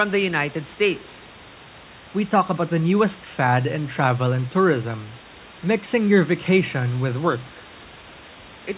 from the United States. We talk about the newest fad in travel and tourism mixing your vacation with work. It